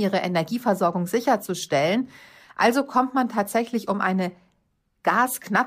ihre Energieversorgung sicherzustellen. Also kommt man tatsächlich um eine Gasknappheit